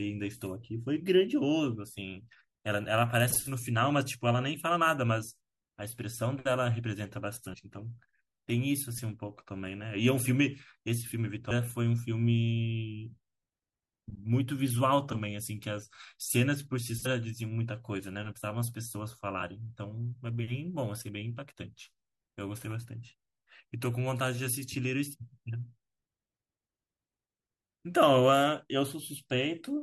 Ainda Estou Aqui foi grandioso, assim. Ela, ela aparece no final, mas, tipo, ela nem fala nada, mas a expressão dela representa bastante. Então, tem isso, assim, um pouco também, né? E é um filme, esse filme Vitória foi um filme muito visual também, assim, que as cenas por si só já diziam muita coisa, né? Não precisavam as pessoas falarem. Então, é bem bom, assim, bem impactante. Eu gostei bastante. E tô com vontade de assistir Little Steve. Então, eu, ah, eu sou suspeito